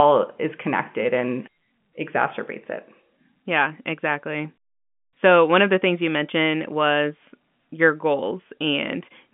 all is connected and exacerbates it yeah exactly so one of the things you mentioned was your goals and